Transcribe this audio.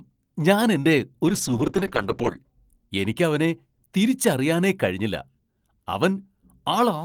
ഞാൻ എൻ്റെ ഒരു സുഹൃത്തിനെ കണ്ടപ്പോൾ എനിക്കവനെ തിരിച്ചറിയാനേ കഴിഞ്ഞില്ല, അവൻ ആൾ